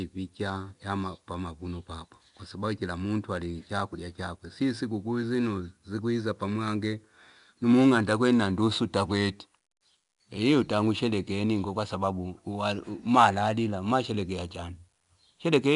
vyakula ama pamavuno papa kwa sababu chila muntu alini chakulya chakwe sio sikukuu zino zikwiza pamwi nandi usu utakweti iyo utange ushereke ningo kwa sababu umalalila umasherekea chani